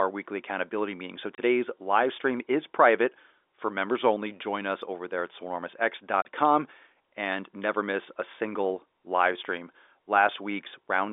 our weekly accountability meeting. So today's live stream is private for members only. Join us over there at SwolenormousX.com and never miss a single live stream. Last week's